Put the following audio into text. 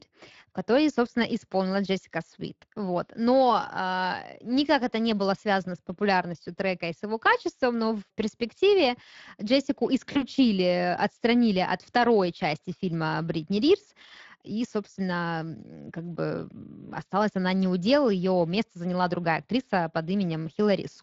который, собственно, исполнила Джессика Свит. Вот. Но э, никак это не было связано с популярностью трека и с его качеством, но в перспективе Джессику исключили, отстранили от второй части фильма Бритни Рирс, и, собственно, как бы осталась она не у ее место заняла другая актриса под именем Хиллари